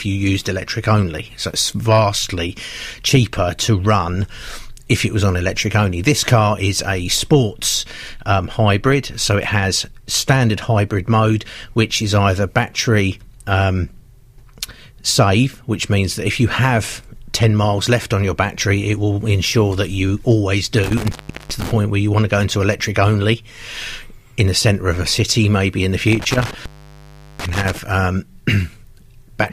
you used electric only. So it's vastly cheaper to run if it was on electric only. This car is a sports um, hybrid, so it has standard hybrid mode, which is either battery um, save, which means that if you have 10 miles left on your battery, it will ensure that you always do point where you want to go into electric only in the centre of a city maybe in the future, Um, battery